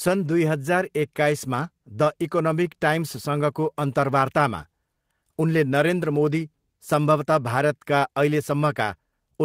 सन् दुई हजार एक्काइसमा द इकोनोमिक टाइम्ससँगको अन्तर्वार्तामा उनले नरेन्द्र मोदी 'सम्भवतः भारतका अहिलेसम्मका